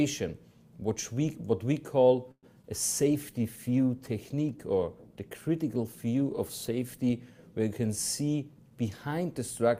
which we, what we call a safety view technique or the critical view of safety, where you can see behind the structures